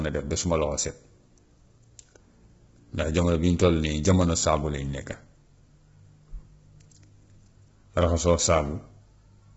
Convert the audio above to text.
mun a def ba suma loxo set, ndax jamono bi ñu toll nii jamono saabu lañu nekka. Raxasoo saabu